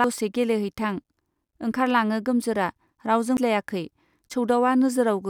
दसे गेले हैथां! ओंखार लाङो गोमजोरा रावजोंबो रायज्लायाखै सौदावआ नोजोराव